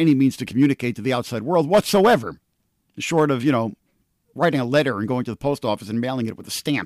any means to communicate to the outside world whatsoever, short of, you know, writing a letter and going to the post office and mailing it with a stamp.